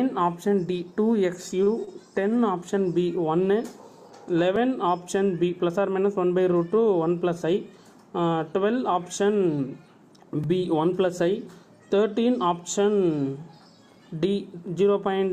option D two x u ten option B ஒன்று eleven option B plus or minus one by root two one plus i twelve option B one plus i thirteen option D zero point